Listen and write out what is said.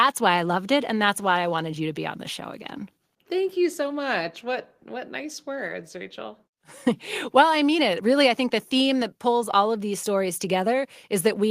That's why I loved it, and that's why I wanted you to be on the show again. Thank you so much. What what nice words, Rachel. well, I mean it. Really, I think the theme that pulls all of these stories together is that we